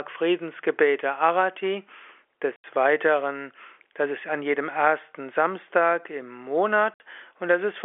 Friedensgebete, Arati. Des Weiteren, das ist an jedem ersten Samstag im Monat und das ist